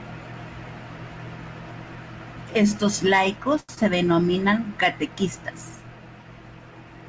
Estos laicos se denominan "Catequistas".